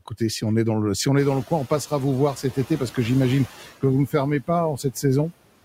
écoutez, si on est dans le si on est dans le coin, on passera vous voir cet été parce que j'imagine que vous ne fermez pas en cette saison.